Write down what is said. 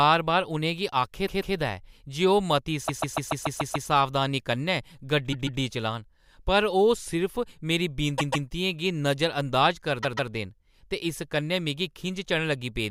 बार-बार उ'नेंगी आखे दा ऐ जे ओह् मती सावधानी कन्नै गड्डी चलान, पर ओह् सिर्फ मेरी विनतियें गी नजरअंदाज करदे न, ते इस कन्नै मिगी खिंझ चढ़न लगी